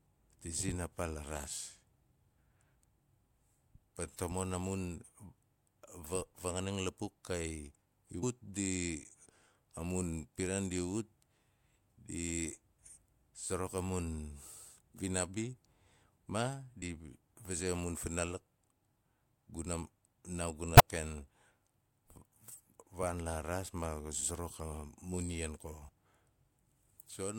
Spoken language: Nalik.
tasin a paa la raas. Pat tamon a mun piraan di ut, di suruk a mun finaabi ma vaze a finaalak, naa naaguna ken vaan la raas ma naagu sarak mun ian ko. So